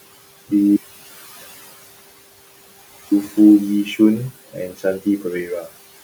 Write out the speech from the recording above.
Yu Foo Yee Shoon and Shanti Pereira